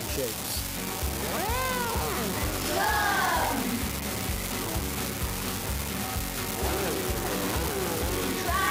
the shapes.